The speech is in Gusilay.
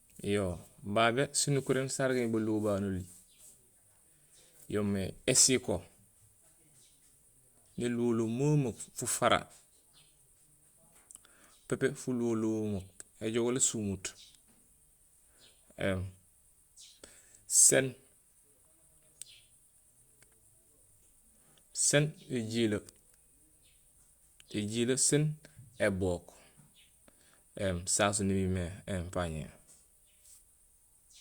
Yo babé sinukuréén sarégmé baluho babé noli yoomé ésiko, néluholuho memeek, fufara pépé fuluholuho éjogool ésumuut éém sén- sén éjilee; éjilee sén ébook éém sasu nimimé éém pañéé